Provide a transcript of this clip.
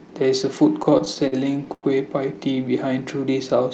There IS A Food Court Selling Kueh PIE Tee behind Trudie's House